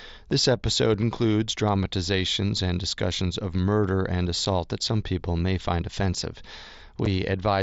This episode includes dramatizations and discussions of murder and assault that some people may find offensive. We advise